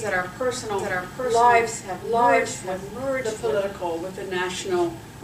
that our personal lives have merged with the political, with the national